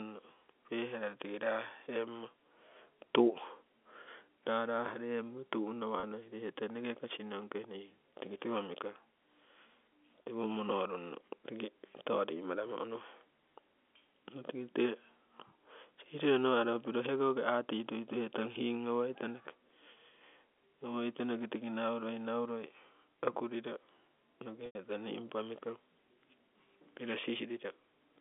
tu'u rarah reemo tu'u nawa' nohiri hete eneke ko sinongkee nii tiki tiwo mikong tipo mono rungno tiki stori maramo unuhe. Impa tiki te sihiriro nawa' ro piro hekoki atii tui tuhetong hiing ngowoi tonoki tiki nauroi, nauroi okuriro nokihe tong nii impa mikong piro sihiriro